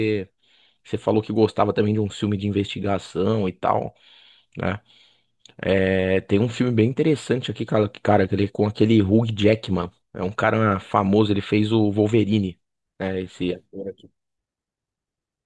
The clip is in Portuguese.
porque você falou que gostava também de um filme de investigação e tal. né? É, tem um filme bem interessante aqui, cara, que- cara, que ele- com aquele Hugh Jackman. É um cara famoso, ele fez o Wolverine, né? Esse ator aqui.